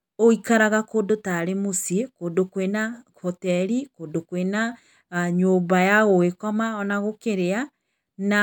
ũikaraga kũndũ tarĩ mũciĩ kũndũ kwĩ na hoteri, kũndũ kwĩna nyũmba ya gũgĩkoma ona gũkĩrĩa, na